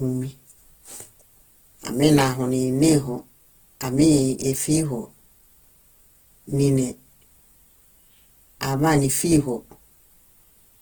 nóhumi. Aminaho níneho, ámifiiho, níne aḃaa nífiiho,